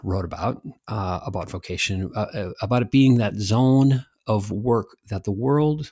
wrote about uh, about vocation, uh, uh, about it being that zone of work that the world